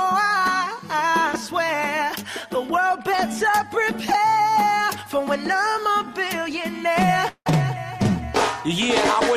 I, I swear the world better prepare for when I'm a billionaire. Yeah, I would